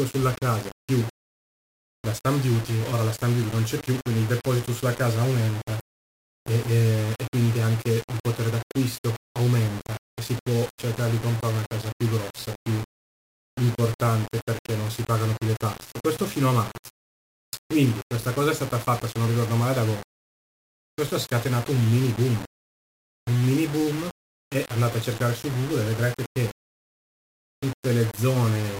sulla casa più la stamp duty, ora la stamp duty non c'è più, quindi il deposito sulla casa aumenta e, e, e quindi anche il potere d'acquisto aumenta e si può cercare di comprare una casa più grossa, più importante perché non si pagano più le tasse. Questo fino a marzo. Quindi questa cosa è stata fatta, se non ricordo male, ad agosto. Questo ha scatenato un mini boom un mini boom e andate a cercare su Google e vedrete che tutte le zone